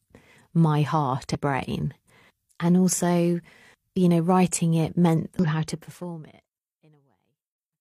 my heart brain. And also, you know, writing it meant how to perform it in a way. I